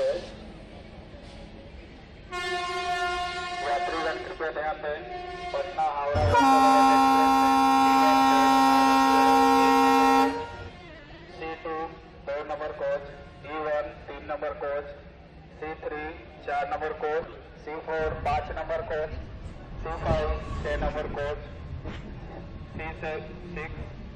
number coach C four पाँच number coach C five number coach C six